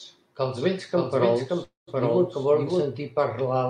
que els vells camperols diuen que volen sentir parlar